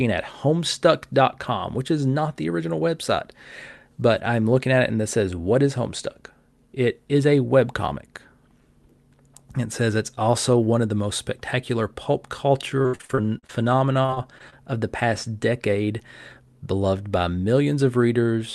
at homestuck.com, which is not the original website, but I'm looking at it and this says, What is Homestuck? It is a web comic. It says it's also one of the most spectacular pulp culture ph- phenomena of the past decade, beloved by millions of readers,